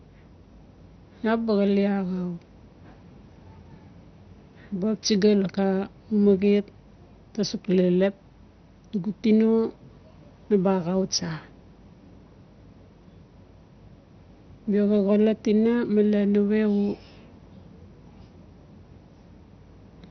iaa ba xale axau baxap tsiga laka mamaxet tasuk lelep nugu tino naba axau tsa. Bia xolot ina malen nawe u